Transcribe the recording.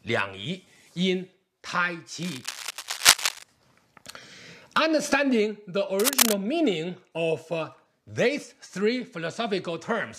Liang Yi in Tai Chi. Understanding the original meaning of uh, these three philosophical terms